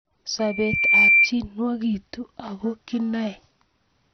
Sobet ab chii nwag'tu ako kinae